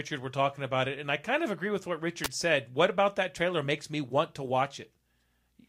Richard were talking about it, and I kind of agree with what Richard said. What about that trailer makes me want to watch it? You